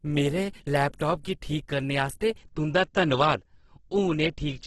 मेरे लैपटाप गी ठीक करने आस्तै तुंʼदा धन्नवाद। हून एह् ठीक